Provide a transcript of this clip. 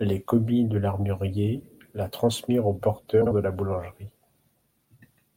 Les commis de l'armurier la transmirent aux porteurs de la boulangerie.